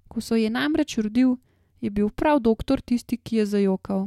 Ko se je namreč rodil, je bil prav doktor tisti, ki je zajokal.